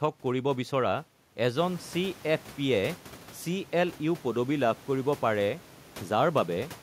কৰিব বিচৰা এজন চি.এফ.পি.-য়ে চি.এল.ইউ. পদবী লাভ কৰিব, যাৰ বাবে